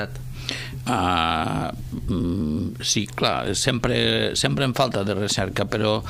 Uh, sí, clar, sempre, sempre en falta de recerca, però